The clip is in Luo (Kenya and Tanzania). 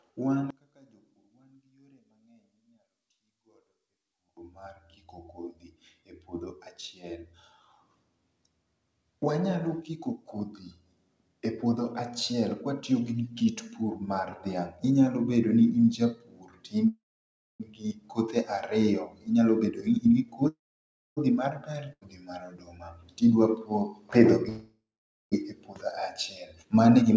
Wan kaka jopur wan gi yore mangeny minyalo tii godo e pur mar kiko kodhi e puodho achiel. Wanyalo kiko kodhi e puodho achiel ka watiyo gi kit pur mar dhiang inyalo bedo ni in japur to in gi kothe ariyo, inyalo bedo ni in gi kodhi mar bel kodhi mar oduma tidwa pidhogi e puodho achiel, mano e ema